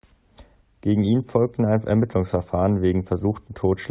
Gegen ihn folgten ein Ermittlungsverfahren wegen versuchten Totschlags